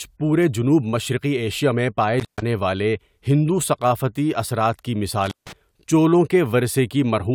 پورے جنوب مشرقی ایشیا میں پائے جانے والے ہندو ثقافتی اثرات کی مثالیں چولوں کے ورثے کی مرہون